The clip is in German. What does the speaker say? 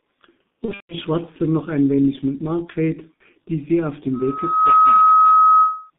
Uschi schwatzte noch ein wenig mit Margret, die sie auf dem Weg getroffen hatte.